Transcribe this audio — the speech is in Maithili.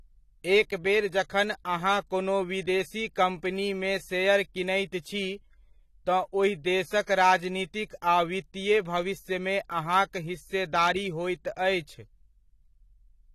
एक बेर जखन अहाँ कोनो विदेशी कम्पनीमे शेयर कीनैत छी तँ ओहि देशक राजनीतिक आ वित्तीय भविष्यमे अहाँक हिस्सेदारी होइत अछि।